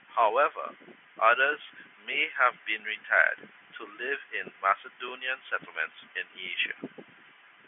However, others may have been retired to live in Macedonian settlements in Asia.